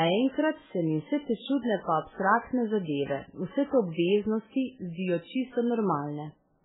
Naenkrat se mi vse te čudne pa abstraktne zadeve, vse te obveznosti, zdijo čisto normalne.